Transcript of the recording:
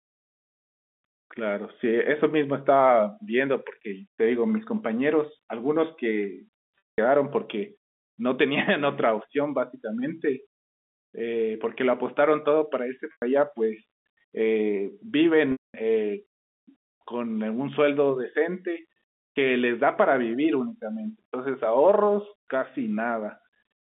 claro, sí, eso mismo estaba viendo porque te digo, mis compañeros, algunos que se quedaron porque no tenían otra opción básicamente, eh, porque lo apostaron todo para irse para allá, pues eh, viven eh, con un sueldo decente que les da para vivir únicamente, entonces ahorros casi nada,